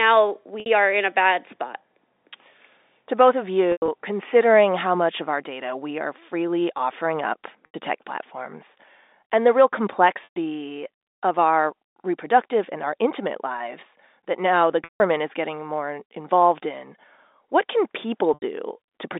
now, we are in a bad spot to both of you, considering how much of our data we are freely offering up to tech platforms and the real complexity of our reproductive and our intimate lives that now the government is getting more involved in. What can people do to